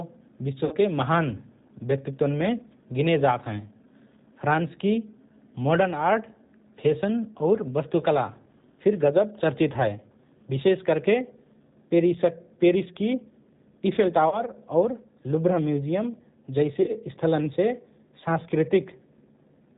विश्वके महान व्यक्तित्वन्मे गिने जात हएँ । फ्रान्सकि मोडर्न आर्ट, फेशन, और वास्तुकला फिर गजब चर्चित हए । विेशेष करके पेरिसा पेरिसकि इफेल टावर और लुभ्र म्यूजियम जैसे स्थलन्से सांस्कृतिक